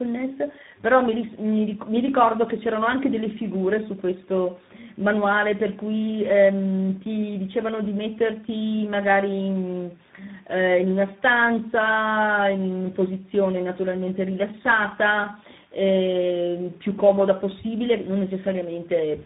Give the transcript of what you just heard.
mindfulness, però mi, ris- mi ric- mi ricordo che c'erano anche delle figure su questo manuale per cui ehm, ti dicevano di metterti magari... mh, eh, in una stanza, in posizione naturalmente rilassata, eh, più comoda possibile, non necessariamente